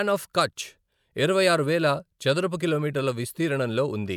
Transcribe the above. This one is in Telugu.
ఆఫ్ కచ్ ఇరవై ఆరు వేల చదరపు కిలోమీటర్ల విస్తీర్ణంలో ఉంది.